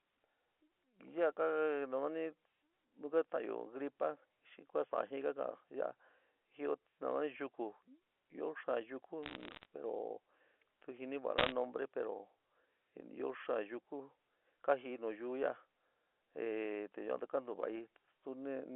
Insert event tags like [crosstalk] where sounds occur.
yaá kaa nani nu ka ta'anyo gripa xi kueé sáaji ka kaán yaá jɨ'o yuku ɨó xaán yuku pero tu jiniva'ana nombre pero ɨó xaán yuku ka jɨóɨ nayuú ya'a [hesitation] te ya'a te kantuva'i tu ni